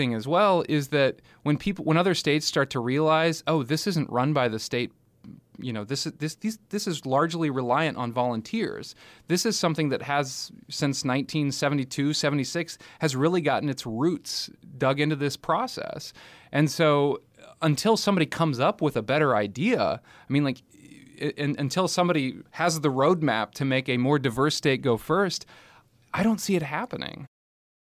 thing as well is that when people when other states start to realize, oh, this isn't run by the state you know this is this these, this is largely reliant on volunteers. This is something that has since 1972, 76 has really gotten its roots dug into this process. And so until somebody comes up with a better idea, I mean like in, until somebody has the roadmap to make a more diverse state go first, I don't see it happening.